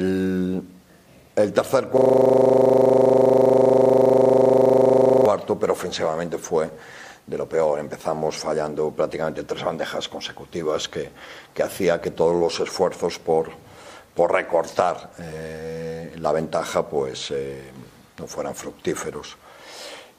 El, tercer cuarto, pero ofensivamente fue de lo peor. Empezamos fallando prácticamente tres bandejas consecutivas que, hacía que todos los esfuerzos por, recortar eh, la ventaja pues, eh, no fueran fructíferos